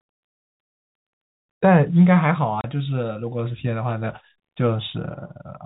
但应该还好啊，就是如果是 P N 的话呢，就是